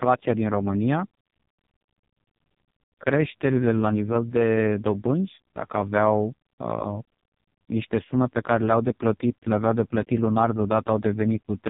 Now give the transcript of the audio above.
inflația din România, creșterile la nivel de dobânzi, dacă aveau uh, niște sume pe care le-au de plătit, le aveau de plătit lunar deodată, au devenit cu